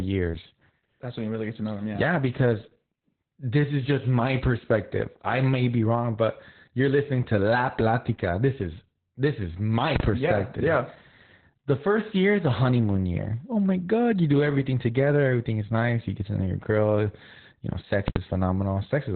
years. That's when you really get to know them, yeah. Yeah, because this is just my perspective. I may be wrong, but you're listening to La Platica. This is this is my perspective. Yeah. yeah. The first year is a honeymoon year. Oh my god, you do everything together. Everything is nice. You get to know your girl. You know, sex is phenomenal. Sex is